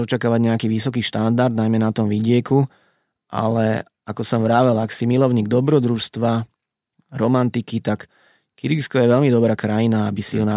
očakávať nejaký vysoký štandard, najmä na tom vidieku ale ako som vravel, ak si milovník dobrodružstva, romantiky, tak Kyrgyzsko je veľmi dobrá krajina, aby si ju